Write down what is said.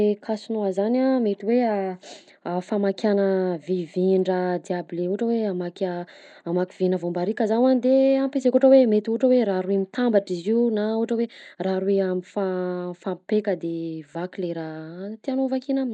casse-noix zany a mety hoe famakiàna vivin-draha jiaby le ohatra hoe hamaky a- hamaky vina voambarika zaho a de ampiasaiko, ohatra hoe mety ohatra hoe raha roy mitambatra izy io na ohatra hoe raha roy mifa- mifampipaika de vaky le raha tianao ho vakiana